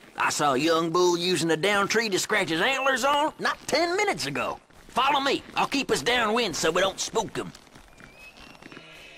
I saw a young bull using a down tree to scratch his antlers on not ten minutes ago. Follow me. I'll keep us downwind so we don't spook them.